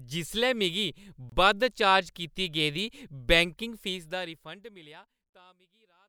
जिसलै मिगी बद्ध चार्ज कीती गेदी बैंकिंग फीस दा रिफंड मिलेआ तां मिगी राह्त